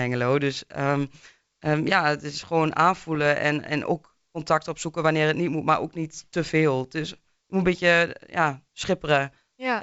Hengelo. Dus ehm, ehm, ja, het is gewoon aanvoelen en, en ook contact opzoeken wanneer het niet moet, maar ook niet te veel. Dus je moet een beetje ja, schipperen, ja.